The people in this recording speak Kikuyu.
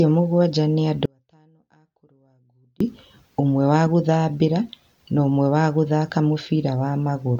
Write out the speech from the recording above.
mũgwanja nĩ andũ ũmwe wa gũthambĩra, na ũmwe wa gũthaaka mũbira wa magũrũ.